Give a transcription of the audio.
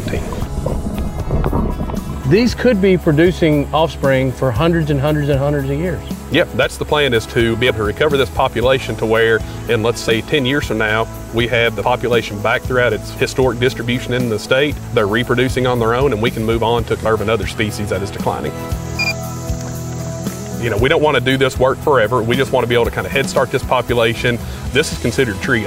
These could be producing offspring for hundreds and hundreds and hundreds of years. Yep, that's the plan is to be able to recover this population to where in let's say 10 years from now, we have the population back throughout its historic distribution in the state. They're reproducing on their own and we can move on to conserving other species that is declining you know, we don't want to do this work forever. We just want to be able to kind of head start this population. This is considered triage.